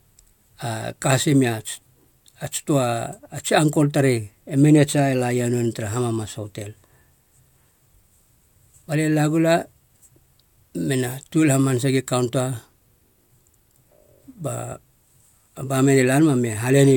a ka hasi mia ats toa a tsi angkol tar e menetsia laia nonei hamamas hotel. Balie la gula mena tuol hamasa gi kaunta, ba a baman e la nama me hale